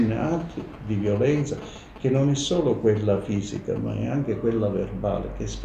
atti di violenza che non è solo quella fisica ma è anche quella verbale che